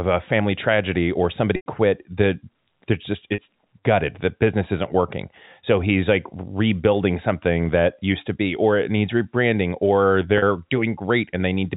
a family tragedy or somebody quit, the there's just it's gutted. The business isn't working. So he's like rebuilding something that used to be, or it needs rebranding, or they're doing great and they need to